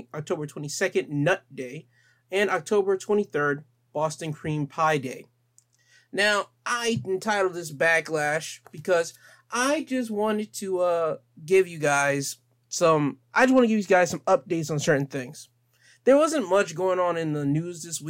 October 22nd, nut day. And October 23rd, Boston cream pie day. Now, I entitled this backlash because I just wanted to uh, give you guys some I just want to give you guys some updates on certain things. There wasn't much going on in the news this